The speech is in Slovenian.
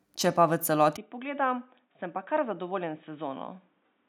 Če pa v celoti pogledam, sem pa kar zadovoljen s sezono.